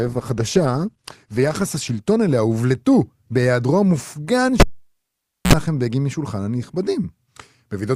החדשה, ויחס השלטון אליה הובלטו בהיעדרו המופגן מנחם בגין משולחן הנכבדים. בוועידות